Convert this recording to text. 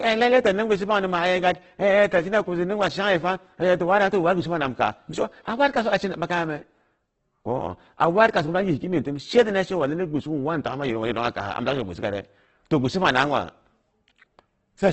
e lale ta nim gwisi pang nima'a yegat eh ta zheda ko zindi ngwa shanghe fa eh ti wadawu ti waad gwihi pangnam kaas, me mi sheko ti waat kaasa an shena ni ɓakayame? Ko o'o, a war kaas gam lak yi gimyesa mi təm shedana awa lale gwisiguwa wani tagghima yirungha kaaha am lak yok gwisi gatde? Gwisi pang na gwa? Sai hi